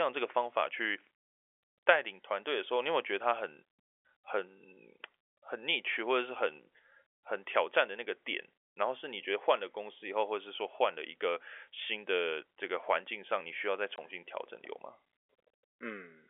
样这个方法去带领团队的时候，你有没有觉得它很很很逆曲，或者是很很挑战的那个点？然后是你觉得换了公司以后，或者是说换了一个新的这个环境上，你需要再重新调整有吗？嗯，